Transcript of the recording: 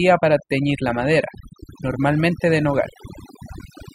para teñir la madera, normalmente de nogal.